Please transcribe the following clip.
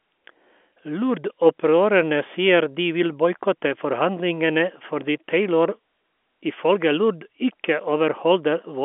LURD-opprørerne sier de vil boikotte forhandlingene fordi Taylor ifølge LURD ikke overholder